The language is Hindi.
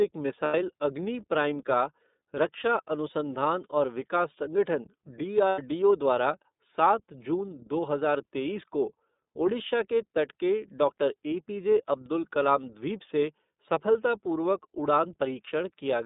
मिसाइल अग्नि प्राइम का रक्षा अनुसंधान और विकास संगठन डीआरडीओ द्वारा सात जून, दो हजार तेईस को ओडिशा के तट के डॉक्टर एपीजे अब्दुल कलाम द्वीप से सफलतापूर्वक उड़ान परीक्षण किया